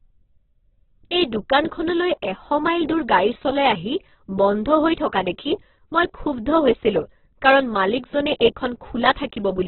এই দোকানখনলৈ এশ মাইল দূৰ গাড়ী চলাই আহি বন্ধ হৈ থকা দেখি মই ক্ষুব্ধ হৈছিলো কাৰণ মালিকজনে এইখন খোলা থাকিব বুলি